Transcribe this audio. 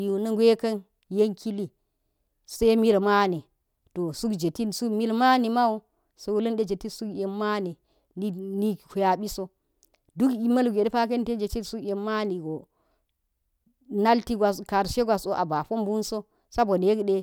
giyo nge ka̱n de a suk jetiti suk mil ma ni man sa̱ wulla̱n de jetiti suk yan ni huwabi so, ɗuk mal gwe ka̱ yen ti ten je tit suk yen mani go nati gwas, karsh egwas be a po mbun so, sa bo niyek de